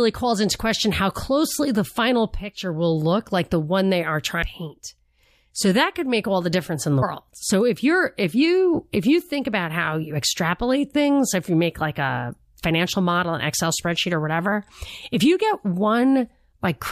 calls into question how closely the final picture will look like the one they are trying paint. So that could make all the difference in the world. So if you're if you if you think about how you extrapolate things, if you make like a financial model, an Excel spreadsheet, or whatever, if you get one like